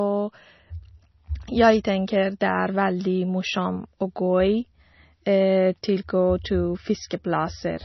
Og jeg tenker det er veldig morsom å gå i til gå to fiskeplasser.